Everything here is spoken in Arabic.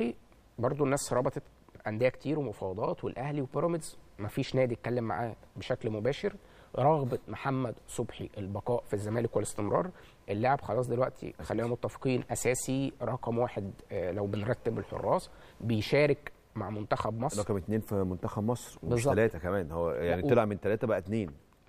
برضو الناس ربطت انديه كتير ومفاوضات والاهلي وبيراميدز ما فيش نادي اتكلم معاه بشكل مباشر رغبه محمد صبحي البقاء في الزمالك والاستمرار اللاعب خلاص دلوقتي خلينا متفقين اساسي رقم واحد آه، لو بنرتب الحراس بيشارك مع منتخب مصر رقم اثنين في منتخب مصر ومش ثلاثه كمان هو يعني طلع من ثلاثه بقى اثنين